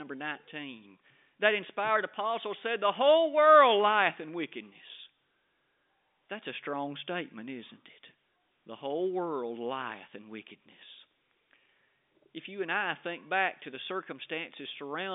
number 19, that inspired apostle said, The whole world lieth in wickedness? That's a strong statement, isn't it? The whole world lieth in wickedness. If you and I think back to the circumstances surrounding